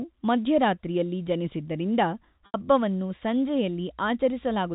ಮಧ್ಯರಾತ್ರಿಯಲ್ಲಿ ಜನಿಸಿದ್ದರಿಂದ ಹಬ್ಬವನ್ನು ಸಂಜೆಯಲ್ಲಿ ಆಚರಿಸಲಾಗುತ್ತದೆ.